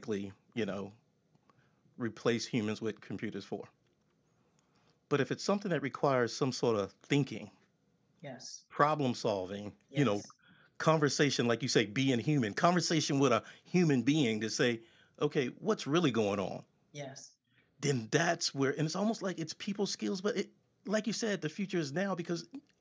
likely, you know, replace humans with computers for. But if it's something that requires some sort of thinking, yes, problem solving, yes. you know, conversation, like you say, being human, conversation with a human being to say, okay, what's really going on? Yes. Then that's where, and it's almost like it's people skills, but it, like you said, the future is now because